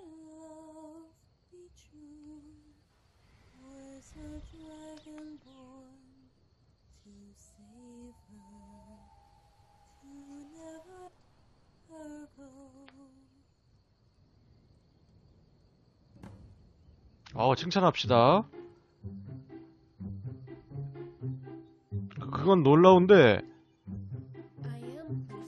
어 칭찬합시다 그건 놀라운데